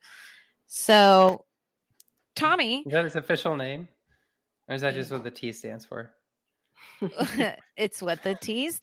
So Tommy. Is that his official name? Or is that just what the T stands for? it's what the T